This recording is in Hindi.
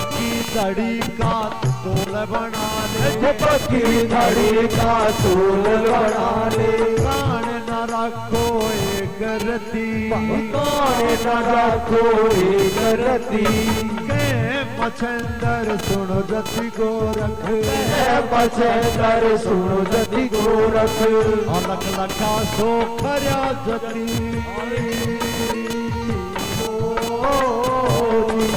का तोल बना ले की धड़ी का तोल बना ले कान न रखो एक रती कान न रखो एक रती पछंदर सुनो जति गोरख पछंदर सुनो जति गोरख लख लखा सो खरा जति Oh,